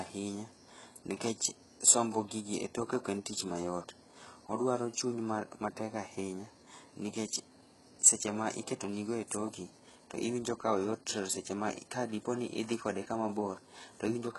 ahinya, nikech sombo gigi e tok ok en tich mayot, odwaro chiuny matek ahinya nikech sama iketonigo e toki to iwinjo ka oyot to sechema ka dipoo ni idhii kode kamabor, to iwinjo